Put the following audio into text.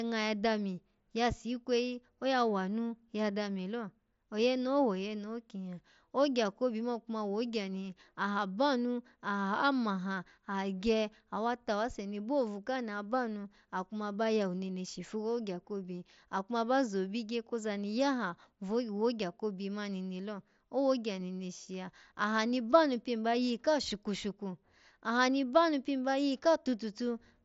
nga ya damiya sikweyi, oya wanu ya dami lo oyene ho woyene ho kin na ogya ko obi man kuma wogya ni aha banu, aha amaha agye awa tawase ni bohovu ka ni abanu, akuma ba yawu neneshi ifu kogya ko obi akuma ba zobigye koza ni yaha vo-bogya ko obi mani ni lo owogya ninishi ya aha ni banu ni pin ba giyikaha shuku shuku aha ni banuni pin ba yiyika tututu